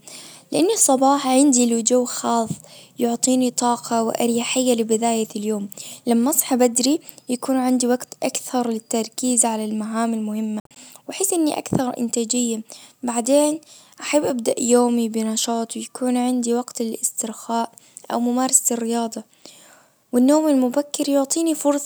لاني الصباح عندي له جو خاص يعطيني طاقة واريحية لبداية اليوم. لما اصحى بدري يكون عندي وجت اكثر للتركيز على المهام المهمة واحس اني اكثر انتاجية بعدين احب ابدأ يومي بنشاط ويكون عندي وقت للاسترخاء او ممارسة الرياضة. والنوم المبكر يعطيني فرصة